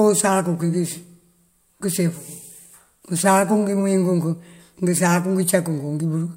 usaku kí kënjeej kun. Ngësaku ngí mëwín ngunk, ngësaku ngëncak